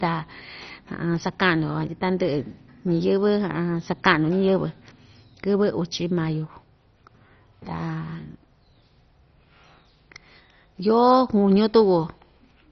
ta sakaꞌnu‑yo a tyi tandɨꞌɨ ñiyɨ́vɨ́ sakaꞌnu ñiyɨvɨ kɨvɨ uchi mayu ta, yoo junio tuku